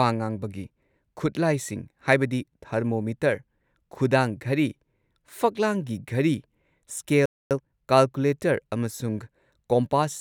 ꯉꯥꯡꯕꯒꯤ ꯈꯨꯠꯂꯥꯢꯁꯤꯡ ꯍꯥꯏꯕꯗꯤ ꯊꯔꯃꯣꯃꯤꯇꯔ, ꯈꯨꯗꯥꯡ ꯘꯔꯤ, ꯐꯛꯂꯥꯡꯒꯤ ꯘꯔꯤ, ꯁ꯭ꯀꯦꯜ, ꯀꯥꯜꯀꯨꯂꯦꯇꯔ ꯑꯃꯁꯨꯡ ꯀꯣꯝꯄꯥꯁꯁꯤꯡ